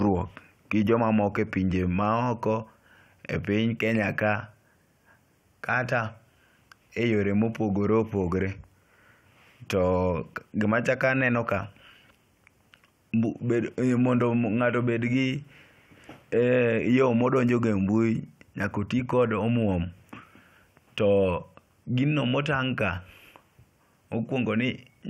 tudruok gi jomamoko e pinje maoko, e piny kenya ka kata e yore mopogre opogore .To gimachak aneno ka bed mondo ngato obed gi yoo modonjo go e mbui nyako tii kod omwom. To gino motang' ka mokwongo ni